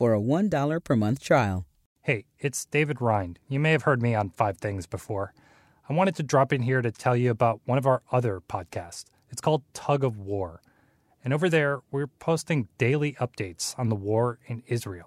for a $1 per month trial. Hey, it's David Rind. You may have heard me on Five Things before. I wanted to drop in here to tell you about one of our other podcasts. It's called Tug of War. And over there, we're posting daily updates on the war in Israel.